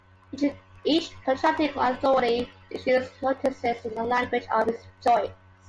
Each contracting authority issues notices in the language of its choice.